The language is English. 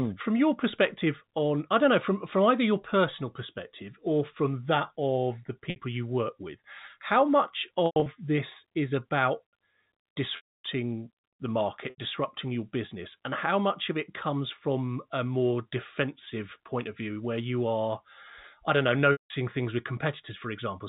mm. from your perspective on, I don't know, from, from either your personal perspective or from that of the people you work with, how much of this is about disrupting the market, disrupting your business, and how much of it comes from a more defensive point of view where you are, I don't know, noticing things with competitors, for example.